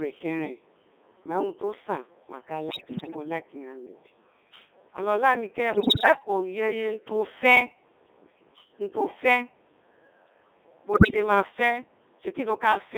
ve keren ma urun o san mo ka like ma mo like use ghan dede and oláà mi keren mo like ireyé ti o fem urun to fen iubo dede ma fen itsekiri do ka